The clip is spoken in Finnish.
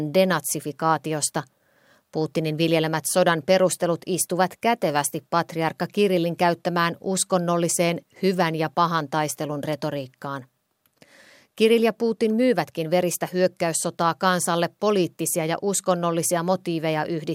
denatsifikaatiosta. Putinin viljelemät sodan perustelut istuvat kätevästi patriarkka Kirillin käyttämään uskonnolliseen hyvän ja pahan taistelun retoriikkaan. Kiril ja Putin myyvätkin veristä hyökkäyssotaa kansalle poliittisia ja uskonnollisia motiiveja